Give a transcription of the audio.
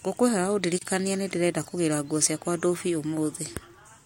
ngũkwĩhoya ũndirikanie nĩ ndĩrenda kũgĩra nguo ciakwa ndũbi ũmũthĩ